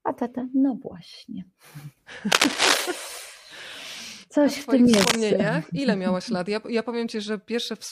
A tata, no właśnie. Coś w tym jest. wspomnieniach. Ile miałaś lat? Ja, ja powiem ci, że pierwsze